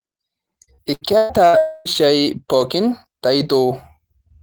Keeta mpishai pookin taito